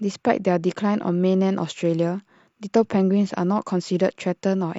despite their decline on mainland Australia little penguins are not considered threatened or